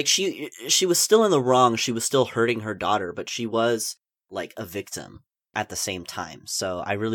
she she was still in the wrong she was still hurting her daughter but she was like a victim at the same time so i really